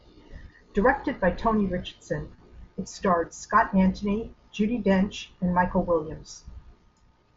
Directed by Tony Richardson, it starred Scott Antony, Judi Dench and Michael Williams.